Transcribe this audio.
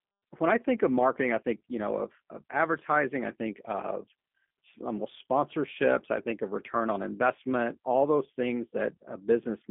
when I think of marketing, I think, you know, of, of advertising, I think of almost sponsorships, I think of return on investment, all those things that a business